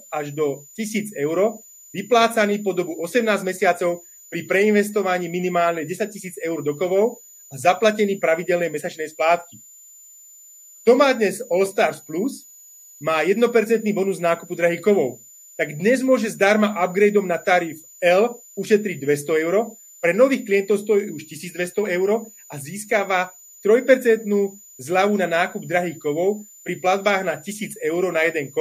až do 1000 eur, vyplácaný po dobu 18 mesiacov pri preinvestovaní minimálne 10 000 eur do kovov a zaplatený pravidelnej mesačnej splátky. Kto má dnes All Stars Plus, má 1% bonus nákupu drahých kovov. Tak dnes môže zdarma upgradeom na tarif L ušetriť 200 eur pre nových klientov stojí už 1200 eur a získava 3% zľavu na nákup drahých kovov pri platbách na 1000 eur na jeden